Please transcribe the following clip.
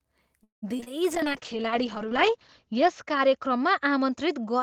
धेरैजना खेलाडीहरूलाई यस कार्यक्रममा आमन्त्रित